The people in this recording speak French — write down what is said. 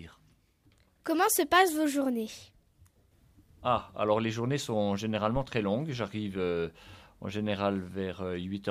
dire. Comment se passent vos journées ah, alors les journées sont généralement très longues. J'arrive euh, en général vers 8h